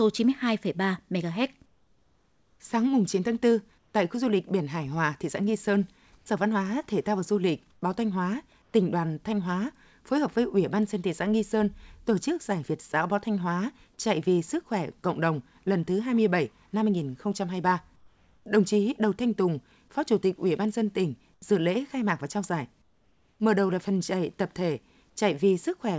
92,3 MHz. Sáng mùng 9 tháng 4, tại khu du lịch biển Hải Hòa, thị xã Nghi Sơn, Sở Văn hóa, Thể thao và Du lịch, Báo Thanh Hóa, Tỉnh đoàn Thanh Hóa phối hợp với Ủy ban dân thị xã Nghi Sơn tổ chức giải Việt giáo Báo Thanh Hóa chạy vì sức khỏe cộng đồng lần thứ 27 năm 2023. Đồng chí Đầu Thanh Tùng, Phó Chủ tịch Ủy ban dân tỉnh dự lễ khai mạc và trao giải. Mở đầu là phần chạy tập thể, chạy vì sức khỏe